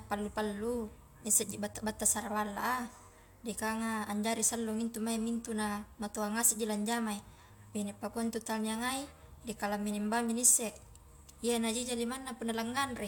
appallu-pallu, naisseji batta-battasa ri balla a, dekanga anjari sallo intu mae mintu na matoang ngaseji lanjamai, bahine pakua ntu tala niangai, dikalabine mbaungji naisse, iya najeja limanna punna la nganrei,